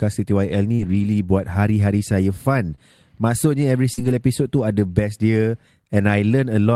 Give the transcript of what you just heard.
CTYL ni really buat hari-hari saya fun. Maksudnya every single episode tu ada best dia and I learn a lot